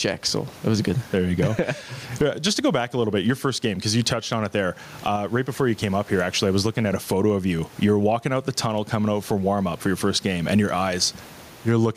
check. So it was good. There you go. just to go back a little bit, your first game, because you touched on it there. Uh, right before you came up here, actually, I was looking at a photo of you. You're walking out the tunnel coming out for warm up for your first game, and your eyes, you're looking